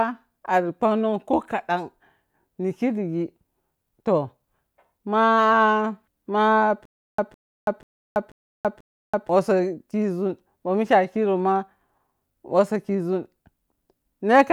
ari kwamnon ko kaɗan nikirigi toni max max wossou kiȝun, bo mike kirou ma wossou kiȝun ne